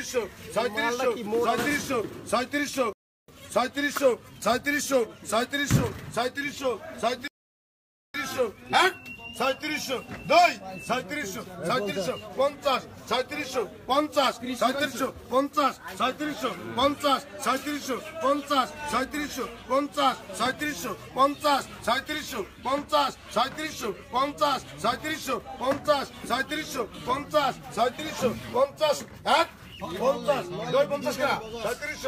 ছয়ত্রিশশো ছয়ত্রিশশো ছয়ত্রিশশো ছয়ত্রিশশো ছয়ত্রিশশো ছয়ত্রিশশো ছয়ত্রিশশো ছয়ত্রিশশো এক সাঁত্রিশশো দুই সাঁত্রিশশো সাঁত্রিশশো পঞ্চাশ সাঁত্রিশশো পঞ্চাশ সাঁত্রিশশো পঞ্চাশ সাঁত্রিশশো পঞ্চাশ সাঁত্রিশশো পঞ্চাশ সাঁত্রিশশো পঞ্চাশ সাঁত্রিশশো পঞ্চাশ সাঁত্রিশশো পঞ্চাশ সাঁত্রিশশো পঞ্চাশ সাঁত্রিশশো পঞ্চাশ সাঁত্রিশশো পঞ্চাশ সাঁত্রিশশো পঞ্চাশ এক পঞ্চাশ দুই পঞ্চাশ কেনা সাঁত্রিশশো